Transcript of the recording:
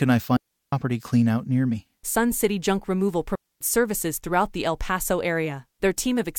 can I find property cleanout near me? Sun City Junk Removal provides services throughout the El Paso area. Their team of